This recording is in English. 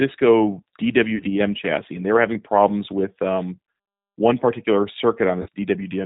Cisco DWDM chassis, and they were having problems with um, one particular circuit on this DWDM